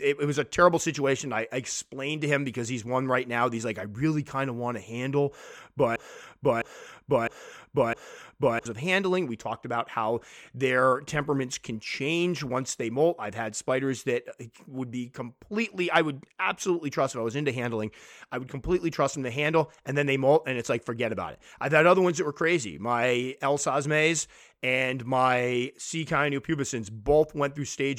it was a terrible situation. I, I, explained to him because he's one right now. He's like, I really kind of want to handle, but of handling. We talked about how their temperaments can change once they molt. I've had spiders that uh, would be completely, I would absolutely trust if I was into handling, I would completely trust them to handle, and then they molt, and it's like forget about it. I've had other ones that were crazy. My El Sazmes and my C. cyaneopubescens both went through stages